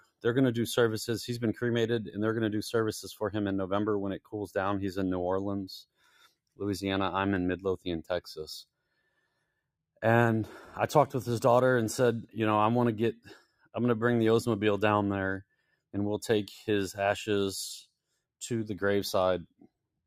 they're going to do services. He's been cremated and they're going to do services for him in November when it cools down. He's in New Orleans, Louisiana. I'm in Midlothian, Texas. And I talked with his daughter and said, you know, I want to get, I'm going to bring the Oldsmobile down there and we'll take his ashes to the graveside